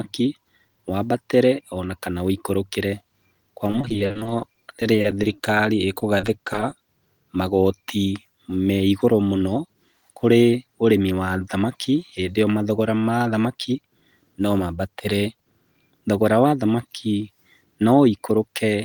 thamaki wambatĩre ona kana ũikũrũkire. Kwa mũhiano rĩrĩa thirikari ĩkũgathika, magoti meigũrũ mũno kũrĩ ũrĩmi wa thamaki hĩndĩ ĩyo mathogora ma thamaki no maambatĩre. Thogora wa thamaki no ũiuruke